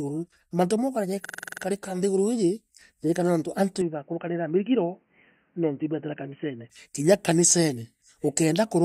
nthiguru. Mantu jamwe ukwona jaikarika nthiguru ii, jaikarika nontu antuu ibakurukanire a migiro, nontu ibetire kanisene. Kinya kanisene, ukeenda